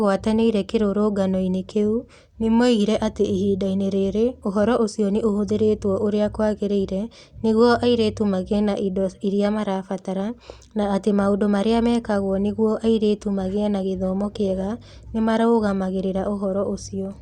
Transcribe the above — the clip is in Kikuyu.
magwatanĩire kĩrũrũngano-inĩ kĩu nĩ moigire atĩ ihinda-inĩ rĩrĩ ũhoro ũcio nĩ ũhũthĩrĩtwo ũrĩa kwagĩrĩire nĩguo airĩtu magĩe na indo iria marabatara, na atĩ maũndũ marĩa mekagwo nĩguo airĩtu magĩe na gĩthomo kĩega nĩ marũmagĩrĩra ũhoro ũcio.